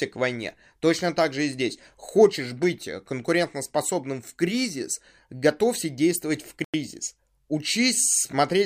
к войне». Точно так же и здесь. Хочешь быть конкурентоспособным в кризис, готовься действовать в кризис учись смотреть